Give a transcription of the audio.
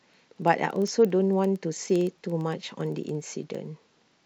but I also don't want to say too much on the incident